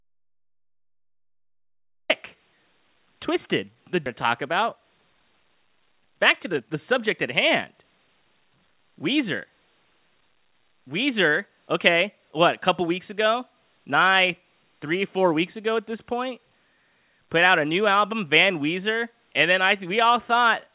sick, twisted, the to talk about. Back to the the subject at hand. Weezer. Weezer. Okay, what? A couple weeks ago, nigh three, four weeks ago at this point, put out a new album, Van Weezer. And then I we all thought